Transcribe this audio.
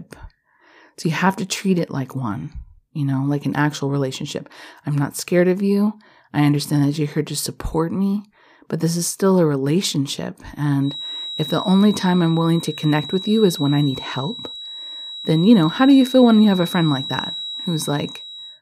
So you have to treat it like one, you know, like an actual relationship. I'm not scared of you. I understand that you're here to support me, but this is still a relationship. And if the only time I'm willing to connect with you is when I need help, then, you know, how do you feel when you have a friend like that who's like